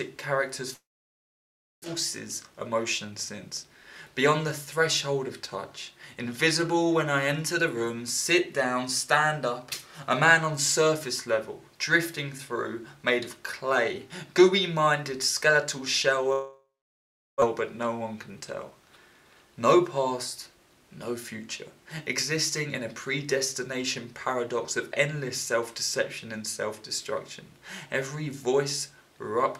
characters else's emotions since. Beyond the threshold of touch, invisible when I enter the room, sit down, stand up, a man on surface level, drifting through, made of clay, gooey-minded skeletal shell, hell, but no one can tell. No past, no future, existing in a predestination paradox of endless self deception and self destruction. Every voice rupturing